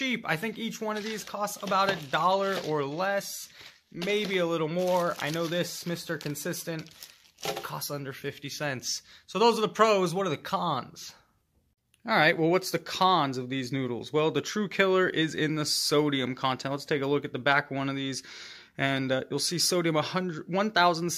cheap. I think each one of these costs about a dollar or less maybe a little more. I know this, Mr. Consistent, costs under 50 cents. So those are the pros. What are the cons? All right, well, what's the cons of these noodles? Well, the true killer is in the sodium content. Let's take a look at the back one of these and uh, you'll see sodium 1,680